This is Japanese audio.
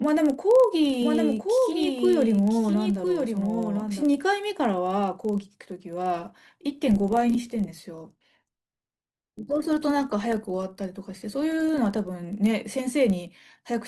まあでも講義聞きに行くよりも、なんだろう、その、し2回目からは講義聞くときは1.5倍にしてんですよ。そうするとなんか早く終わったりとかして、そういうのは多分ね、先生に早く